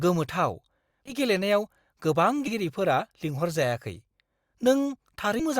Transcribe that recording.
गोमोथाव! गेलेनायाव गोबां गेलेगिरिफोरा लिंहरजायाखै। नों थारैनो मोजां